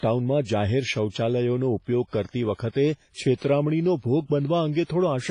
ડાઉનટાઉનમાં જાહેર શૌચાલયોનો ઉપયોગ કરતી વખતે છેતરામણીનો ભોગ બનવા અંગે થોડો